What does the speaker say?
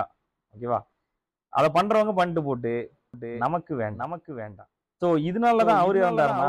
ஓகேவா அதை பண்ணுறவங்க பண்ணிட்டு போட்டு நமக்கு வேண்டாம் ஸோ இதனால தான் அவர் இறந்தாருன்னா